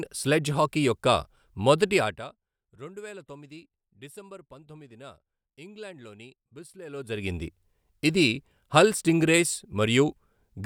sledge hockey యొక్క మొదటి ఆట రెండువేల తొమ్మిది డిసెంబర్ పంతొమ్మిదిన ఇంగ్లండ్ లోని బిస్లేలో జరిగింది, ఇది హల్ స్టింగ్రేస్ మరియు